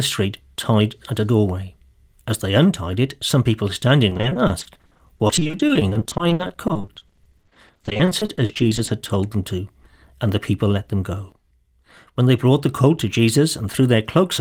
street, tied at a doorway. As they untied it, some people standing there asked, What are you doing untying that colt? They answered as Jesus had told them to, and the people let them go. When they brought the colt to Jesus and threw their cloaks